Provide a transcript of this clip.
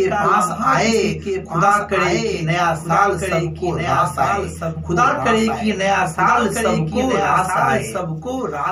का लम्हा किसी के पास आए खुदा करे कि नया साल सबको रास आए खुदा करे कि नया साल सबको रास